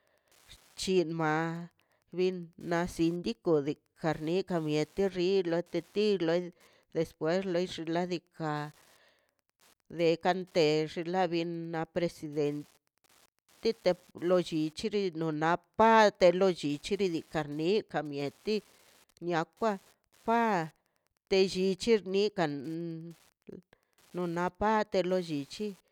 xchima bin lna sindiko de karnika mieti xila loi despues loi xinladika dekantex la bin na president de lo llichich no na pade de lo llichi dikina ka mieti niakwa pa te llichi niekan no napati de lo llichi